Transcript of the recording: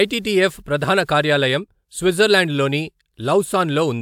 ITTF ప్రధాన కార్యాలయం Switzerland లోని లౌసాన్ లో